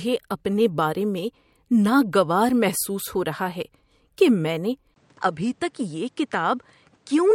اپنے بارے میں ناگوار محسوس ہو رہا ہے کہ میں نے ابھی تک یہ کتاب کیوں